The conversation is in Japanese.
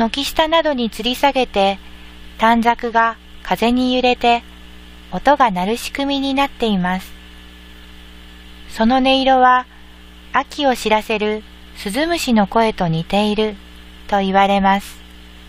軒下などに吊り下げて、短冊が風に揺れて音が鳴る仕組みになっています。その音色は秋を知らせるスズムシの声と似ていると言われます。